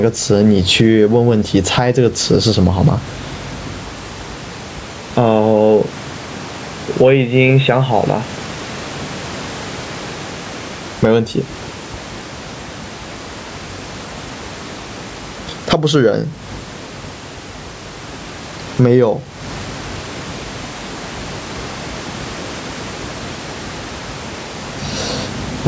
个词，你去问问题，猜这个词是什么，好吗？呃，我已经想好了，没问题。它不是人，没有。